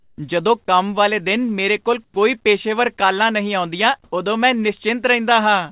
ਜਦੋਂ ਕੰਮ ਵਾਲੇ ਦਿਨ ਮੇਰੇ ਕੋਲ ਕੋਈ ਪੇਸ਼ੇਵਰ ਕਾਲਾਂ ਨਹੀਂ ਆਉਂਦੀਆਂ ਉਦੋਂ ਮੈਂ ਨਿਸਚਿੰਤ ਰਹਿੰਦਾ ਹਾਂ।